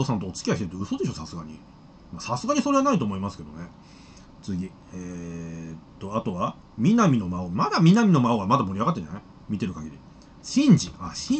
さんとお付き合いしてるって嘘でしょ、さすがに。さすがにそれはないと思いますけどね。次。えー、っと、あとは、南の魔王。まだ南の魔王はまだ盛り上がってんじゃない見てる限り。シンジ。あ、シ